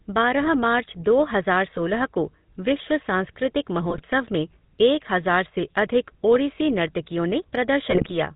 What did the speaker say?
बारह मार्च दो हज़ार सोलह को विश्व सांस्कृतिक महोत्सव में एक हज़ार से अधिक ओड़िसी नर्तकियों ने प्रदर्शन किया।